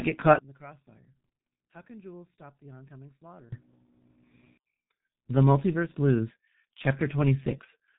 get caught in the crossfire. How can Jules stop the oncoming slaughter? The Multiverse Blues, Chapter 26,